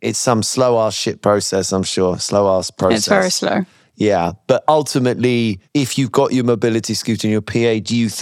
it's some slow ass shit process, I'm sure. Slow ass process. It's very slow. Yeah. But ultimately, if you've got your mobility scooter and your PA, do you